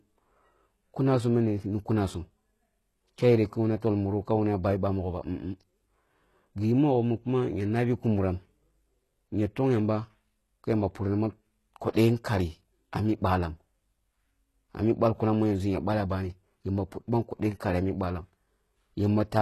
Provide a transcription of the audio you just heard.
kuna sum mini ni kuma sum kyyereh kuma toh muroh ka babi bamogho ba um um gi mogho kuma min yer nabi kumuram ehn yer tong yamba ki yamba puri bam kodeyi kari ah ni bala. Ah mi bal kun min ya belleh ah bami, bi yamba purumam kodege nkari ah mi balam, ah mi balkum min ya balleh ah bani, yamba puribam kodeye nkani ah mi balam, yamba